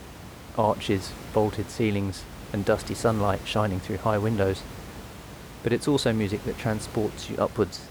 arches, vaulted ceilings, and dusty sunlight shining through high windows. But it's also music that transports you upwards.